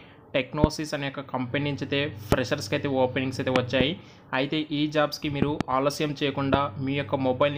టెక్నోసిస్ అనే ఒక కంపెనీ నుంచి అయితే ఫ్రెషర్స్కి అయితే ఓపెనింగ్స్ అయితే వచ్చాయి అయితే ఈ జాబ్స్కి మీరు ఆలస్యం చేయకుండా మీ యొక్క మొబైల్